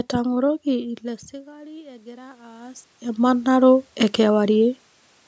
Etang'oroki ile sikari egiraa aas emanaro ekewarie